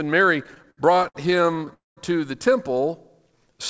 and Mary brought him to the temple,